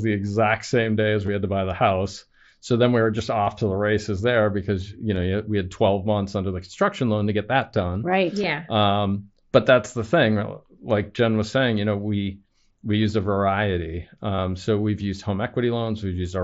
the exact same day as we had to buy the house. So then we were just off to the races there because you know we had 12 months under the construction loan to get that done. Right. Yeah. Um, but that's the thing, like Jen was saying, you know, we we used a variety. Um, so we've used home equity loans, we've used our